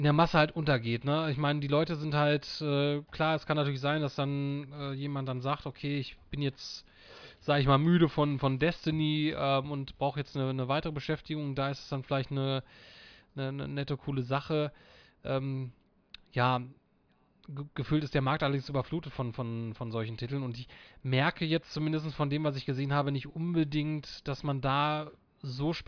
der Masse halt untergeht. Ne? Ich meine, die Leute sind halt, äh, klar, es kann natürlich sein, dass dann äh, jemand dann sagt, okay, ich bin jetzt, sage ich mal, müde von, von Destiny ähm, und brauche jetzt eine, eine, weitere Beschäftigung. Da ist es dann vielleicht eine, eine, eine nette, coole Sache. Ähm, ja, gefühlt ist der Markt allerdings überflutet von, von, von solchen Titeln und ich merke jetzt zumindest von dem, was ich gesehen habe, nicht unbedingt, dass man da so